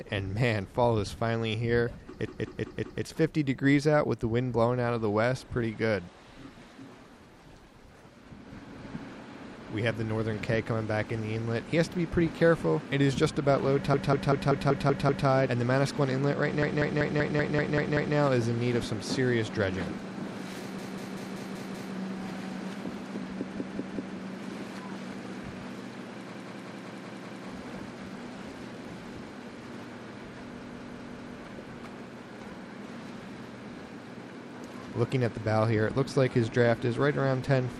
and man, fall is finally here. It's 50 degrees out with the wind blowing out of the west pretty good. We have the Northern K coming back in the inlet. He has to be pretty careful. It is just about low tide, and the Manasquan Inlet right now is in need of some serious dredging. Looking at the bow here, it looks like his draft is right around 10